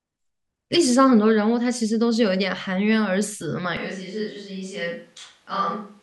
历史上很多人物，他其实都是有一点含冤而死的嘛，尤其是就是一些，嗯，